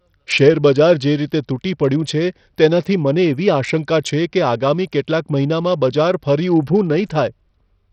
Share બજાર જે રીતે તૂટી પડ્યું છે, તેનાથી મને એવી આશંકા છે કે આગામી કેટલાક મહિનામાં બજાર ફરી ઊભું નહીં થાય.